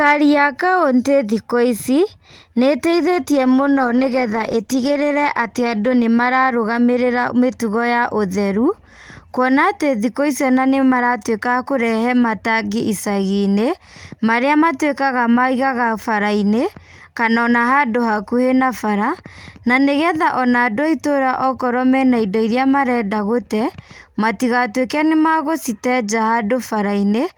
ya kauntĩ thikũ ici, nĩteithĩtie mũno nĩgetha ĩtigĩrĩre atĩ andũ nĩmararũgamĩrĩra mũtugo wa ũtheru, kuona atĩ thikũ ici ona nĩmaratwĩka a kũrehe matangi icagi-inĩ, marĩa matwĩkaga maigaga bara-inĩ, kanona handũ hakuhĩ na bara, na nĩgetha ona andũ a itũra akorwo mena indo iria marenda gũte, amtigatwĩke nĩmagũcite nja handũ bara-inĩ,